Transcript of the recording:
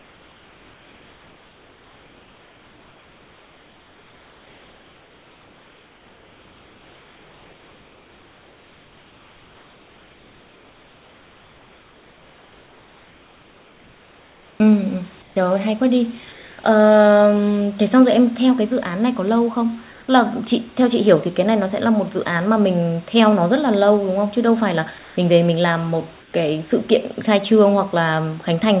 Ừ. ừ. Trời ơi, hay quá đi. Ờ, thế xong rồi em theo cái dự án này có lâu không? Tức là chị theo chị hiểu thì cái này nó sẽ là một dự án mà mình theo nó rất là lâu đúng không? Chứ đâu phải là mình về mình làm một cái sự kiện khai trương hoặc là khánh thành